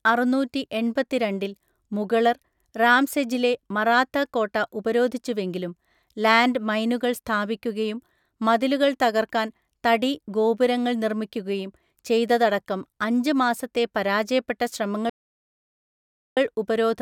ആയിരത്തിഅറുന്നൂറ്റിഎൺപത്തിരണ്ടിൽ മുഗളർ, റാംസെജിലെ മറാത്ത കോട്ട ഉപരോധിച്ചുവെങ്കിലും ലാൻഡ് മൈനുകൾ സ്ഥാപിക്കുകയും മതിലുകൾ തകർക്കാൻ തടി ഗോപുരങ്ങൾ നിർമ്മിക്കുകയും ചെയ്തതടക്കം അഞ്ച് മാസത്തെ പരാജയപ്പെട്ട ശ്രമങ്ങൾക്ക് മുഗൾ ഉപരോധം